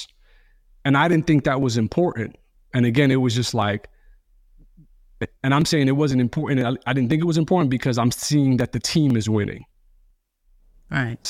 And I didn't think that was important. And again, it was just like, and I'm saying it wasn't important. I, I didn't think it was important because I'm seeing that the team is winning. Right.